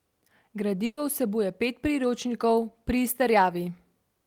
Gradivo vsebuje pet priročnikov pri izterjavi.